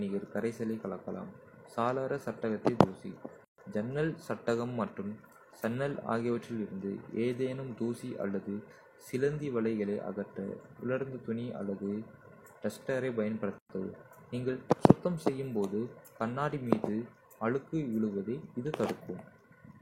வினிகர் கரைசலை கலக்கலாம். சாளர சட்டகத்தை தூசி. ஜன்னல் சட்டகம் மற்றும் சன்னல் ஆகியவற்றிலிருந்து ஏதேனும் தூசி அல்லது சிலந்தி வலைகளை அகற்ற உலர்ந்த துணி அல்லது டஸ்டரைப் பயன்படுத்தவும். நீங்கள் சுத்தம் செய்யும் போது கண்ணாடி மீது அழுக்கு விழுவதை இது தடுக்கும்.